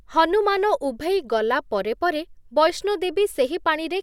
ହନୁମାନ ଉଭେଇ ଗଲା ପରେ ପରେ ବୈଷ୍ଣୋଦେବୀ ସେହି ପାଣିରେ